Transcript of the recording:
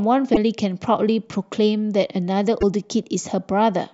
one family can proudly proclaim that another older kid is her brother